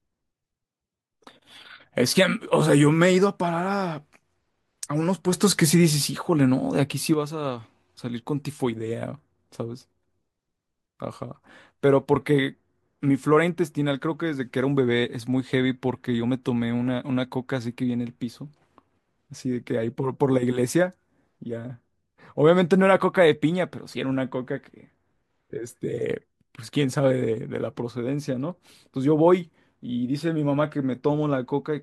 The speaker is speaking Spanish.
Es que, mm, o sea, yo me he ido a parar a, a unos puestos que sí dices, híjole, no, de aquí sí vas a salir con tifoidea, ¿sabes? Ajá. Pero porque mi flora intestinal, creo que desde que era un bebé, es muy heavy porque yo me tomé una, una coca así que viene el piso, así de que ahí por, por la iglesia, ya. Obviamente no era coca de piña, pero sí era una coca que... este, pues quién sabe de, de la procedencia, ¿no? Entonces yo voy y dice mi mamá que me tomo la coca y